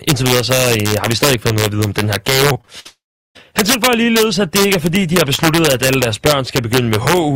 Indtil videre så øh, har vi stadig ikke fået noget at vide om den her gave. Han tilføjer ligeledes, at det ikke er fordi, de har besluttet, at alle deres børn skal begynde med H, uden